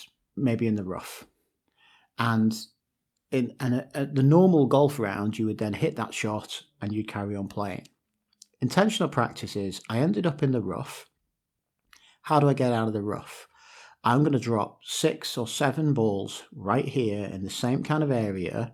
maybe in the rough. And in and at the normal golf round, you would then hit that shot and you'd carry on playing. Intentional practice is I ended up in the rough. How do I get out of the rough? I'm going to drop six or seven balls right here in the same kind of area,